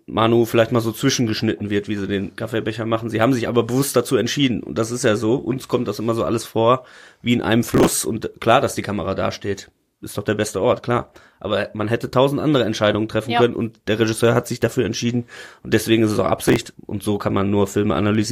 Manu vielleicht mal so zwischengeschnitten wird, wie sie den Kaffeebecher machen. Sie haben sich aber bewusst dazu entschieden. Und das ist ja so, uns kommt das immer so alles vor, wie in einem Fluss. Und klar, dass die Kamera dasteht. Ist doch der beste Ort, klar. Aber man hätte tausend andere Entscheidungen treffen ja. können und der Regisseur hat sich dafür entschieden. Und deswegen ist es auch Absicht. Und so kann man nur Filme analysieren.